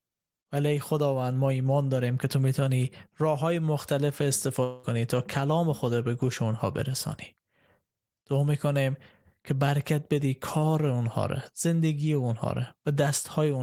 ولی خداوند ما ایمان داریم که تو میتونی راه های مختلف استفاده کنی تا کلام خدا به گوش اونها برسانی دعا میکنیم که برکت بدی کار اونها را زندگی اونها را دست های